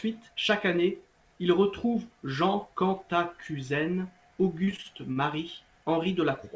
suite, chaque année, il retrouve Jean Cantacuzène, Auguste Marie, Henri Delacroix.